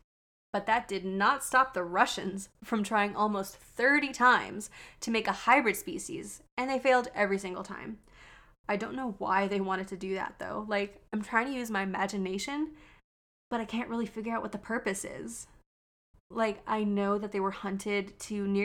But that did not stop the Russians from trying almost 30 times to make a hybrid species, and they failed every single time. I don't know why they wanted to do that though. Like, I'm trying to use my imagination, but I can't really figure out what the purpose is. Like, I know that they were hunted to near